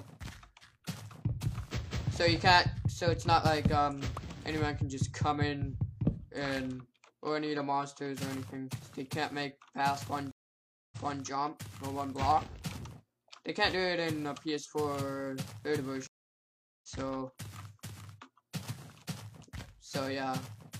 so you can't so it's not like um anyone can just come in and or any of the monsters or anything. They can't make past one jump or one block. They can't do it in a PS4 third versions so so yeah.